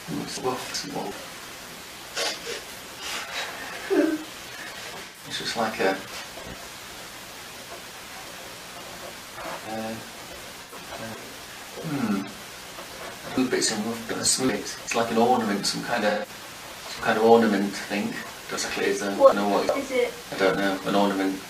small It's just like a. Uh, hmm. I don't know, smooth bits and rough bits. It's like an ornament, some kind of, some kind of ornament thing. Don't know what exactly is there. Um, what is it? I don't know. An ornament.